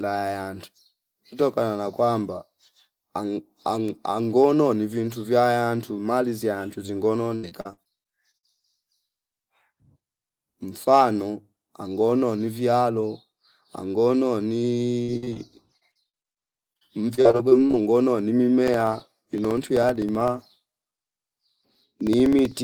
aya yandu kutokana na kwamba ang- ang- angoni nivintu vya yantu mali ziyantu zingono neka mfano angono nivialo, angoni nii mvyalo gwem mnongono ni mimea intotwila yalima ni miti